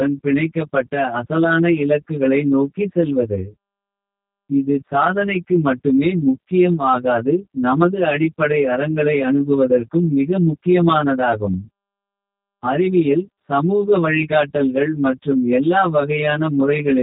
பிணைக்கப்பட்ட அசலான இலக்குகளை நோக்கி செல்வது. இது சாதனைக்கு மட்டுமே முக்கியம் ஆகாது நமது அடிப்படை. அறங்களை அணுகுவதற்கும் மிக முக்கியமானதாகும் அறிவியல். சமூக வழிகாட்டல்கள் மற்றும் எல்லா வகையான முறைகளிலும்.